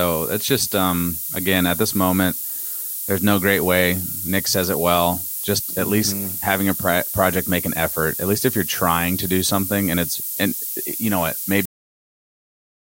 so it's just um again at this moment there's no great way nick says it well just at least mm-hmm. having a pro- project make an effort at least if you're trying to do something and it's and you know what maybe